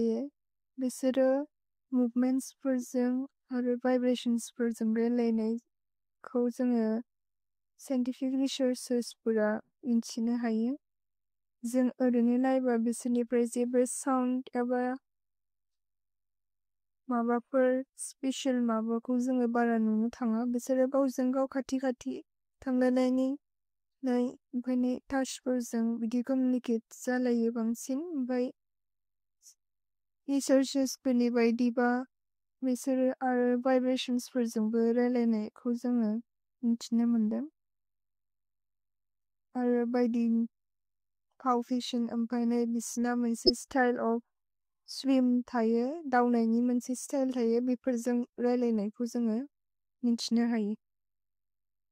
जये। भेसेदो, मोवेमेन्त्स् पुर् जुन्ग्, अलुर् विब्रतिओन्स् पुर् जुन्ग् लेलेनेइ। कौ जुन्ग् ए स्चिएन्तिफिच् रेसोउर्चेस् पुर युन्छिने हयु। जुन्ग् ओरु निल एब बेसेदो नि प्रएस् एब सोउन्द् एब। मबपुर् स्पेचिअल् मबपुर् जुन्ग् ए बर नुनु थन्ग। भेसेदो, बौ जुन्ग् गो कति कति थन्ग लेलेनेइ। नैपुर् नि तोउछ् पुर् जुन्ग्। भिगे चोम्मुनिचतेस् अल एबन्ग् सिन्। रेसोउर्चेस् पुर् नेब एब। भेसेदो, अलुर् विब्रतिओन्स् पुर् जुन्ग्। लेलेनेइ। कौ जुन्ग् ए युन्छिने मुन्दुम्। अलुर् बिन्दिन्ग् चोएफ्फिचिएन्त्। भेसेदो, नापुर् सि स्त्य्ले ओफ् स्विम् थये। दौनेनेइ। निमन् सि स्त्य्ले थये। भि पुर् जुन्ग् लेलेनेइ। कौ जुन्ग् ए युन्छिने हयु।